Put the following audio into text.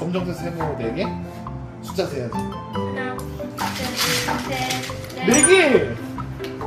검정색 세모 4개? 숫자 세야지 하나 둘셋넷 4개